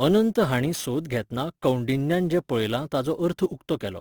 अनंत हांणी सोद घेतना कौंडिन्यान जें पळयलां ताचो अर्थ उक्तो केलो.